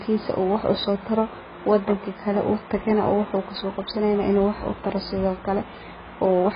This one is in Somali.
u wax uqabto sidokale wadanka uu jogo wax uu kasoqabsanaye sidhokale wax